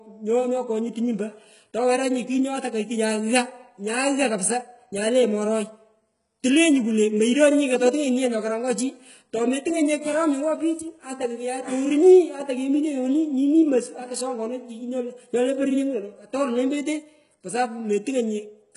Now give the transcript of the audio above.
nyokonyutunyi mpo, toweranyi tini ooh atakugh kuyay gha nyaye gha kapsa nyaye le moroi tulenyi kule moidonunyinyo ko toitungonyi nia nyokoram ngochi tomeitungonyinya koromnyo ngo pich uu atakokuyai torunyi atakemi tenyi woni nyini mo atashongoonoi xhii nyole pororyengu lo no kotor lone mpo yete kwa sapu metungonyinye